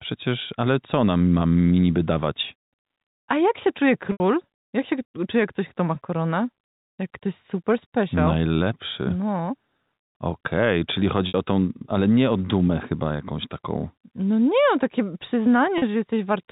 Przecież, ale co nam mam mi niby dawać? A jak się czuje król? Jak się czuje ktoś, kto ma koronę? Jak ktoś super special? Najlepszy. No. Okej, okay, czyli chodzi o tą, ale nie o dumę chyba jakąś taką. No nie, o takie przyznanie, że jesteś